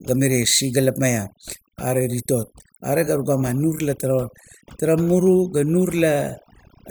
ga mirie sisigalap malam are titot. Are ga tugama nur la tara mumuru, ga nur la, a